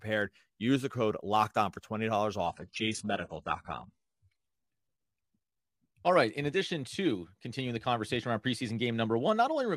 prepared use the code locked on for $20 off at jasemedical.com all right in addition to continuing the conversation around preseason game number one not only